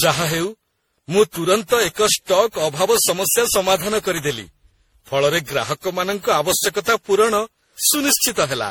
ଯାହାହେଉ, ମୁଁ ତୁରନ୍ତ ଏକ ଷ୍ଟକ୍ ଅଭାବ ସମସ୍ୟା ସମାଧାନ କରିଦେଲି, ଫଳରେ ଗ୍ରାହକମାନଙ୍କ ଆବଶ୍ୟକତା ପୂରଣ ସୁନିଶ୍ଚିତ ହେଲା।